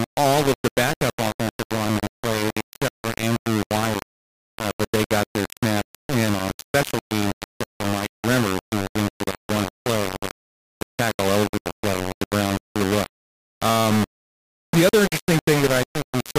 all of the backup offensive linemen played except for Andrew Wylie, uh, but they got their snaps in on special teams except for Mike Remmers, who was in for that one play, the the tackle eligible play that the Browns blew up. Um, the other interesting thing that I think we